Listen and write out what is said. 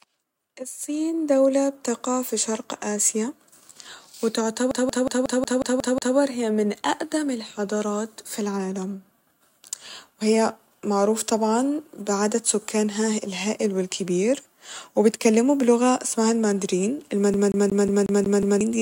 الصين دولة بتقع ف شرق آسيا وتعتبر هي من أأدم الحضارات ف العالم وهي معروف طبعا بعدد سكانها الهائل والكبير وبيتكلمو بلغة اسمها الماندرين ، الماندرين دي